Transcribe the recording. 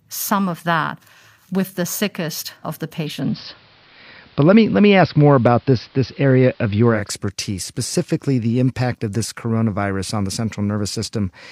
some of that with the sickest of the patients. But let me let me ask more about this this area of your expertise, specifically the impact of this coronavirus on the central nervous system.